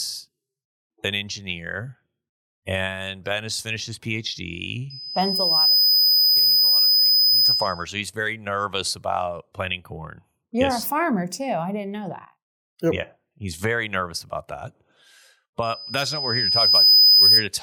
an engineer, and Ben has finished his PhD. Ben's a lot of things. Yeah, he's a lot of things, and he's a farmer, so he's very nervous about planting corn. You're yes. a farmer too. I didn't know that. Yep. Yeah, he's very nervous about that. But that's not what we're here to talk about today. We're here to